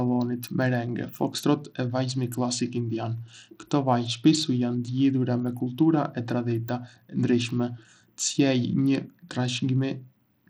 sallonit, merengue, foxtrot e vallëzimi klasik indian. Ktò valle shpissu jandë të lidhura me kultura e tradita të ndryshme, të sjellë një trashëgimi të